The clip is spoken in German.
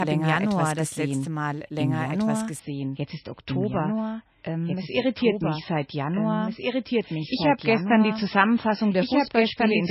habe im Januar das letzte Mal länger etwas gesehen. Im Januar? Jetzt ist Oktober. Ähm, es irritiert mich seit Januar. Ich habe gestern die Zusammenfassung der Fußballspiele in